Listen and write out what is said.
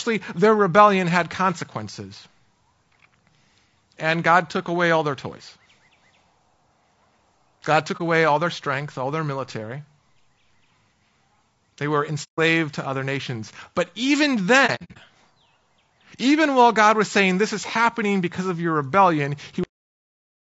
their rebellion had consequences and God took away all their toys. God took away all their strength, all their military. They were enslaved to other nations. But even then, even while God was saying, This is happening because of your rebellion, he